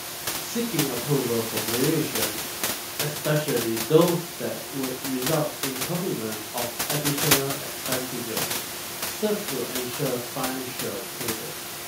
seeking approval for variation especially those that would result in commitment of additional expenditure serve to ensure financial prudent